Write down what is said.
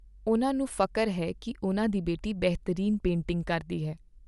ਉਨ੍ਹਾਂ ਨੂੰ ਫ਼ਖਰ ਹੈ ਕੀ ਉਨ੍ਹਾਂ ਦੀ ਬੇਟੀ ਬਿਹਤਰੀਨ ਪੇਂਟਿੰਗ ਕਰਦੀ ਹੈ।